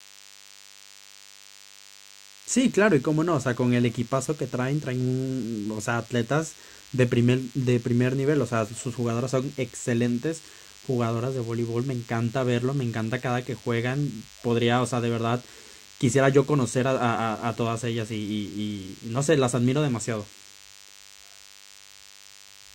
Sí, claro, y cómo no, o sea, con el equipazo que traen, traen un, o sea, atletas de primer, de primer nivel, o sea, sus jugadoras son excelentes jugadoras de voleibol, me encanta verlo, me encanta cada que juegan, podría, o sea, de verdad, quisiera yo conocer a, a- a a todas ellas y, y- y- y no sé, las admiro demasiado.